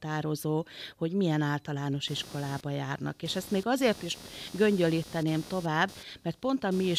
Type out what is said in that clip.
meghatározó, hogy milyen általános iskolába járnak. És ezt még azért is göngyölíteném tovább, mert pont pont a mi